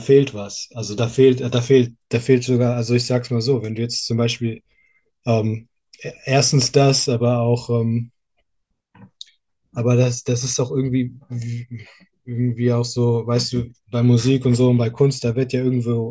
fehlt was. Also da fehlt, äh, da fehlt, da fehlt sogar, also ich sag's mal so, wenn du jetzt zum Beispiel ähm, e- erstens das, aber auch ähm, aber das, das ist auch irgendwie, irgendwie auch so, weißt du, bei Musik und so und bei Kunst, da wird ja irgendwo,